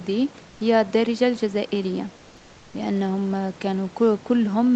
هي الدارجة الجزائرية. لأنهم كانو ك- كلهم